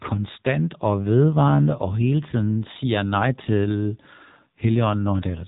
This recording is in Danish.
konstant og vedvarende og hele tiden siger nej til øh, Helligånden, når han taler